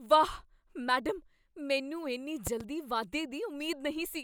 ਵਾਹ, ਮੈਡਮ! ਮੈਨੂੰ ਇੰਨੀ ਜਲਦੀ ਵਾਧੇ ਦੀ ਉਮੀਦ ਨਹੀਂ ਸੀ!